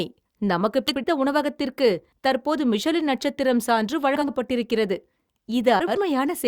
!நம‌க்கு பிடித்த உணவகத்திற்கு தற்போது மிஷலின் நட்சத்திரம் சான்று வழங்கப்பட்டிருக்கிறது! இது அருமையான